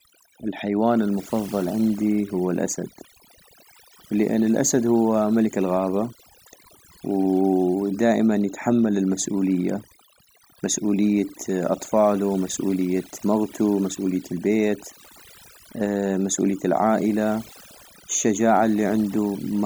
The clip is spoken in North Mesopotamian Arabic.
الحيوان المفضل عندي هو الاسد - لان الاسد هو ملك الغابة وو دائما يتحمل المسؤولية، مسؤولية اطفالو، مسؤولية مغتو، مسؤولية البيت، مسؤولية العائلة، الشجاعة الي عندو ما